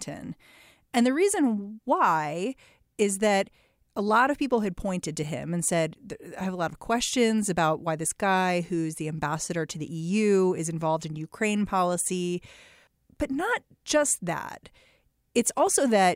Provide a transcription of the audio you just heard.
And the reason why is that a lot of people had pointed to him and said, I have a lot of questions about why this guy, who's the ambassador to the EU, is involved in Ukraine policy. But not just that. It's also that